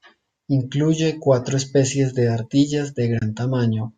Incluye cuatro especies de ardillas de gran tamaño